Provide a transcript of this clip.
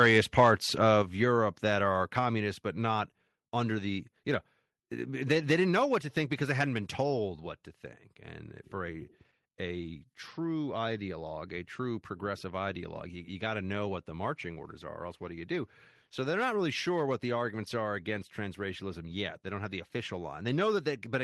various parts of Europe that are communist but not under the you know they, they didn't know what to think because they hadn't been told what to think. And for a a true ideologue, a true progressive ideologue, you, you got to know what the marching orders are, or else what do you do? So they're not really sure what the arguments are against transracialism yet. They don't have the official line. They know that, they, but it